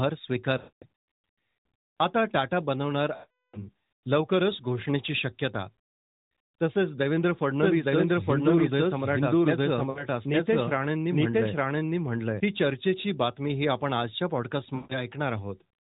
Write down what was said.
स्वीकारलाय आता टाटा बनवणार लवकरच घोषणेची शक्यता तसेच देवेंद्र फडणवीसच हिंदू हृदय सम्राट असल्याचं नितेश राणेंनी म्हणलंय ही चर्चेची बातमी ही आपण आजच्या पॉडकास्टमध्ये ऐकणार आहोत